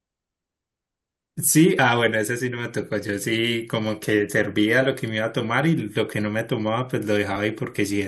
Sí, ah, bueno, esa sí no me tocó. Yo sí, como que servía lo que me iba a tomar y lo que no me tomaba, pues lo dejaba ahí porque sí